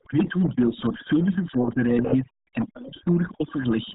Ik weet hoeveel zorgvuldige voorbereiding en uitvoerig overleg